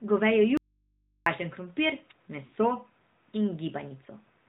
Govejo pražen krompir, meso in gibanico.